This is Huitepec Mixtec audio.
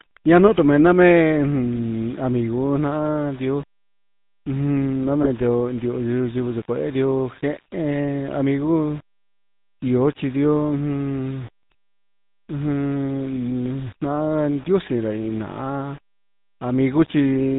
Ñanuu tumena me'e ujun amigo na'á di'ó ujun namen di'ó yuu yukunikue ndi'ó, ndujen amigo yichidió jun, ujun na'á nrixe ninán amigo chí